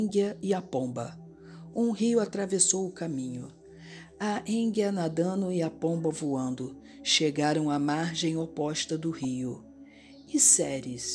Enguia e a Pomba um rio atravessou o caminho. A enguia nadando e a pomba voando chegaram à margem oposta do rio. E Ceres,